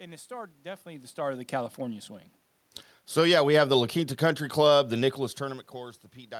and the start, definitely the start of the California swing. So yeah, we have the La Quinta Country Club, the Nicklaus Tournament course, the Pete Dye